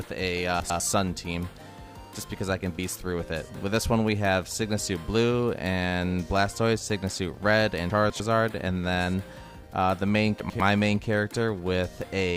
with a uh, sun team, just because I can beast through with it. With this one, we have Sygna Suit Blue and Blastoise, Sygna Suit Red and Charizard, and then uh, the main my main character with a